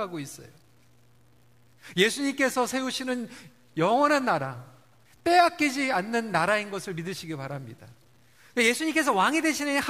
있어요. 예수님께서 세우시는 영원한 나라, 빼앗기지 않는 나라인 것을 믿으시기 바랍니다. 그러니까 예수님께서 왕이 되시는